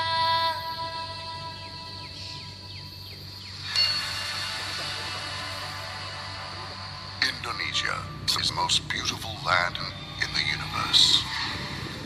the most beautiful land in the universe.